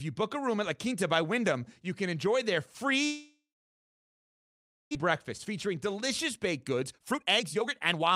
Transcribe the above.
you book a room at La Quinta by Wyndham, you can enjoy their free breakfast featuring delicious baked goods, fruit, eggs, yogurt, and